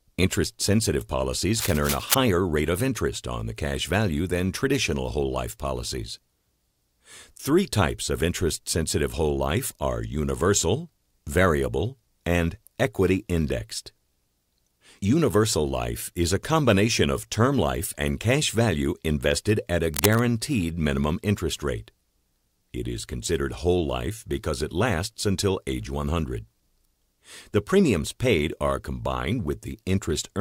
Interest sensitive policies can earn a higher rate of interest on the cash value than traditional whole life policies. Three types of interest sensitive whole life are universal, variable, and equity indexed. Universal life is a combination of term life and cash value invested at a guaranteed minimum interest rate. It is considered whole life because it lasts until age 100. The premiums paid are combined with the interest